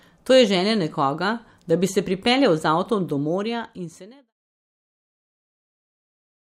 To je želja nekoga, da bi se pripeljal z avtom do morja in se nedaleč stran od avta lahko kopal.